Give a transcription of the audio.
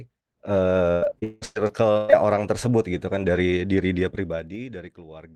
uh, inner circle-nya orang tersebut gitu kan dari diri dia pribadi, dari keluarga,